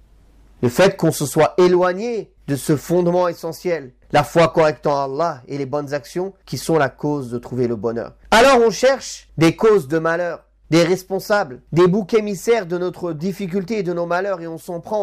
Le fait qu'on se soit éloigné de ce fondement essentiel, la foi correcte en Allah et les bonnes actions qui sont la cause de trouver le bonheur. Alors on cherche des causes de malheur, des responsables, des boucs émissaires de notre difficulté et de nos malheurs et on s'en prend